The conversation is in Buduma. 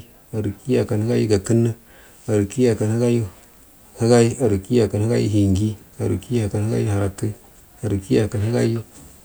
arukiyu akau higagu gakənnə anikiyu akan higaiyu higar arukiyu akkan higaiyu hinji arukiyu allhigaiyu harakə arukiyu akkan higaiyu